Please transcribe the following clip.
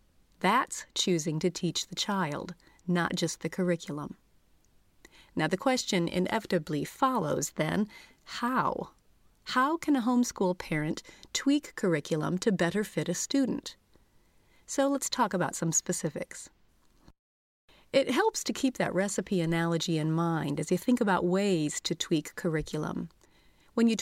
That's choosing to teach the child, not just the curriculum. Now, the question inevitably follows then how? How can a homeschool parent tweak curriculum to better fit a student? So let's talk about some specifics. It helps to keep that recipe analogy in mind as you think about ways to tweak curriculum. When you